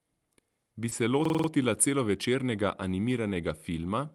Bi se lotila celovečernega animiranega filma?